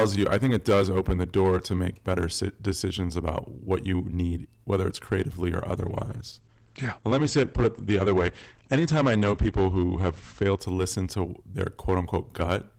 you i think it does open the door to make better si- decisions about what you need whether it's creatively or otherwise yeah. let me say it, put it the other way. Anytime I know people who have failed to listen to their quote unquote gut,